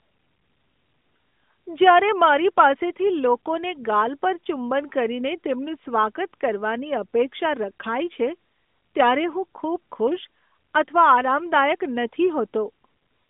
જ્યારે મારી પાસેથી લોકોને ગાલ પર ચુંબન કરીને તેમનું સ્વાગત કરવાની અપેક્ષા રખાય છે ત્યારે હું ખૂબ ખુશ અથવા આરામદાયક નથી હોતો.